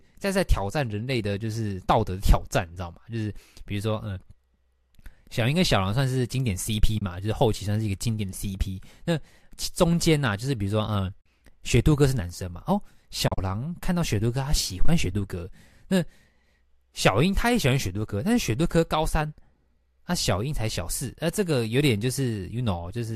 在在挑战人类的，就是道德挑战，你知道吗？就是比如说，嗯。小英跟小狼算是经典 CP 嘛，就是后期算是一个经典的 CP。那中间呐，就是比如说，嗯，雪都哥是男生嘛，哦，小狼看到雪都哥，他喜欢雪都哥。那小英他也喜欢雪都哥，但是雪都哥高三，啊，小英才小四，啊，这个有点就是，you know，就是